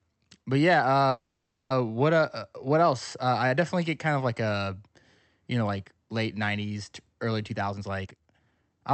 but yeah, uh, what uh, what else? Uh, I definitely get kind of like a, you know, like late '90s, early 2000s, like,